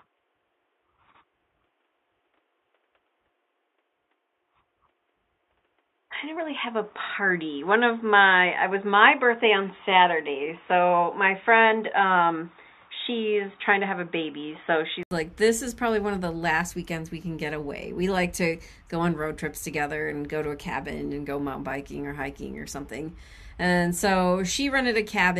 I didn't really have a party. One of my, I was my birthday on Saturday. So my friend, um, she's trying to have a baby. So she's like, this is probably one of the last weekends we can get away. We like to go on road trips together and go to a cabin and go mountain biking or hiking or something. And so she rented a cabin